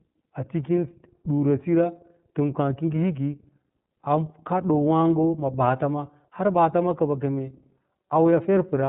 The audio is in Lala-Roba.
hikis durasira, tɚmkà ki yingɚ hiki a kaɗoo wààgo ma ɓaatsma har ɓaats kɚ bɚ keme auyawa a fer